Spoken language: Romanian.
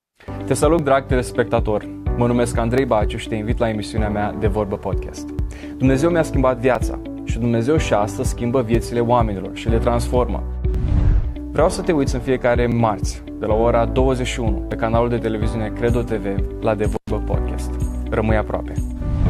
Te salut, drag telespectator! Mă numesc Andrei Baciu și te invit la emisiunea mea de Vorbă Podcast. Dumnezeu mi-a schimbat viața și Dumnezeu și astăzi schimbă viețile oamenilor și le transformă. Vreau să te uiți în fiecare marți, de la ora 21, pe canalul de televiziune Credo TV, la De Vorbă Podcast. Rămâi aproape!